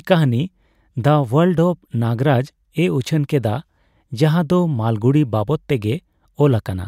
ᱠᱟᱹᱦᱟᱹᱱᱤ 'the world of ᱱᱟᱜᱨᱟᱡᱽ'ᱼᱮ ᱩᱪᱷᱟᱹᱱ ᱠᱮᱫᱟ, ᱡᱟᱸᱦᱟ ᱫᱚ ᱢᱟᱞᱜᱩᱰᱤ ᱵᱟᱵᱚᱫ ᱛᱮ ᱜᱮ ᱚᱞᱟᱠᱟᱱᱟ ᱾